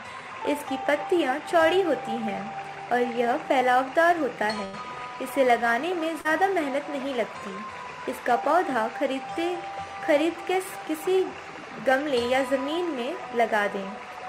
इसकी पत्तियाँ चौड़ी होती हैं और यह फैलावदार होता है इसे लगाने में ज़्यादा मेहनत नहीं लगती इसका पौधा खरीदते खरीद के किसी गमले या ज़मीन में लगा दें